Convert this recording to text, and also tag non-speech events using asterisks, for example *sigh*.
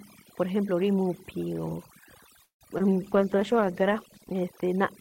por ejemplo rí mu̱phi̱i̱, oo *unintelligible* cuanto xóo a̱ga rá, e̱ste̱e̱,